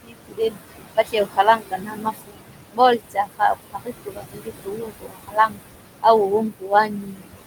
itsilinu, vasheuhalanga namafuuta bora isyaka pakisuva ukivikire uwungu uwakaranga, au uwungu wanyung'wa,